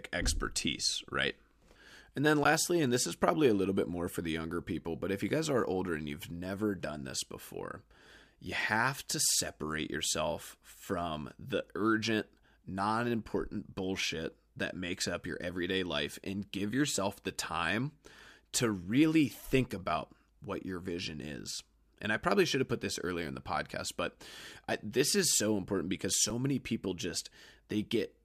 expertise. Right. And then lastly, and this is probably a little bit more for the younger people, but if you guys are older and you've never done this before, you have to separate yourself from the urgent, non important bullshit that makes up your everyday life and give yourself the time to really think about what your vision is. And I probably should have put this earlier in the podcast, but I, this is so important because so many people just they get